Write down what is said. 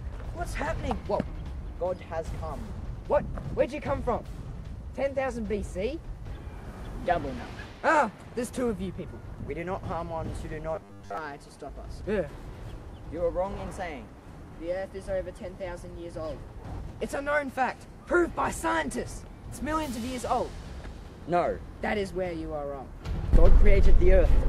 What's happening? Whoa. God has come. What? Where'd you come from? 10,000 BC? Double now. Ah! There's two of you people. We do not harm ones who do not try to stop us. Yeah. You are wrong in saying. The Earth is over 10,000 years old. It's a known fact. Proved by scientists. It's millions of years old. No. That is where you are wrong. God created the earth